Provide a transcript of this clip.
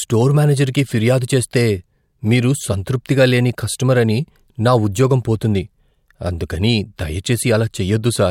Store మేనేజర్కి ఫిర్యాదు చేస్తే, మీరు సంతృప్తిగా లేని కస్టమర్ అని నా ఉద్యోగం పోతుంది, అందుకని దయచేసి అలా చేయొద్దు సార్.